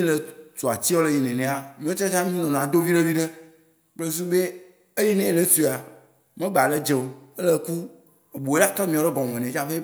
le tso atsiawo le yi nenea, mía ŋutɔ tsã mía nɔna edo viɖe viɖe, kple susu be eyi ne ele tsoea, megba le dze oo. Ele ku. Ebu ye la trɔ miò ɖe gɔme nɛ, tsaƒe